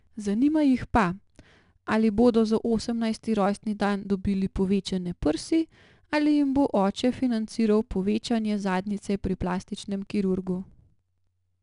Zanima jih pa, ali bodo za osemnajsti rojstni dan dobili povečane prsi, ali jim bo oče financiral povečanje zadnjice pri plastičnem kirurgu ...